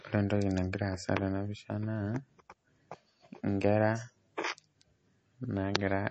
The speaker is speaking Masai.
Ore entoki nagira aasa tenapisha naa, inkera nagira